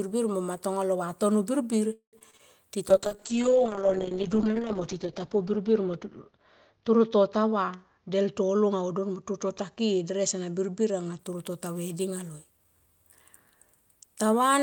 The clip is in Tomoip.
birbir mo matonga lo vatono birbir tito ta tiou anga lone dun ana mo tito ta po birbir mo toro tota va del to lo aunga oh doro mo toro tota ki e dres ana birbir anga toro tota veding anga loi. Ta vana